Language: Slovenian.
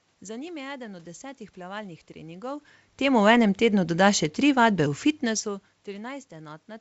Za njim je eden od desetih plavalnih treningov, temu v enem tednu doda še tri vadbe v fitnesu, trinajst enot na